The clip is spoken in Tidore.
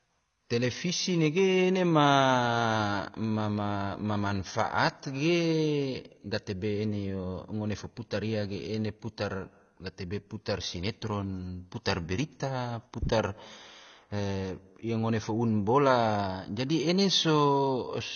Televisi nege ene ma manfaat ge, gatebe ene yo ngone fo putar ia ge ene yo putar sinetron, putar berita, putar ge ngone fo uni bola, dadi ene